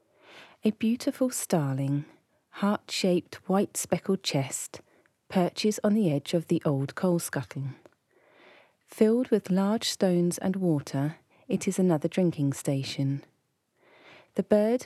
A beautiful starling, heart shaped white speckled chest, perches on the edge of the old coal scuttle. Filled with large stones and water, it is another drinking station. The bird